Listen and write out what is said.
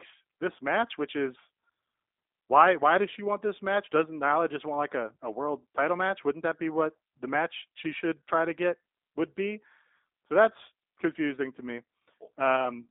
picks this match, which is why why does she want this match? Doesn't Nyla just want like a, a world title match? Wouldn't that be what the match she should try to get would be? So that's confusing to me. Um